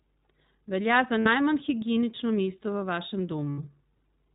Velja za najmanj higienično mesto v vašem domu.